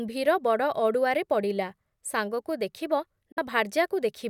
କୁମ୍ଭୀର ବଡ଼ ଅଡ଼ୁଆରେ ପଡ଼ିଲା, ସାଙ୍ଗକୁ ଦେଖିବ ନା ଭାର୍ଯ୍ୟାକୁ ଦେଖିବ